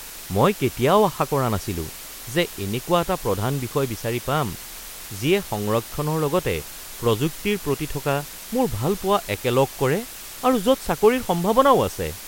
মই কেতিয়াও আশা কৰা নাছিলো যে এনেকুৱা এটা প্ৰধান বিষয় বিচাৰি পাম যিয়ে সংৰক্ষণৰ লগতে প্ৰযুক্তিৰ প্ৰতি থকা মোৰ ভালপোৱা একেলগ কৰে আৰু য'ত চাকৰিৰ সম্ভাৱনাও আছে (ছাত্ৰ)